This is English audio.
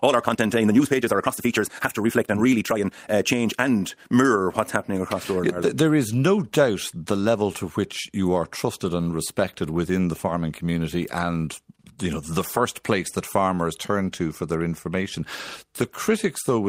all our content in the news pages or across the features have to reflect and mm. really try and uh, change and mirror what's happening across the world. There is no doubt the level to which you are trusted and respected within the farming community and you know the first place that farmers turn to for their information. The critics, though, would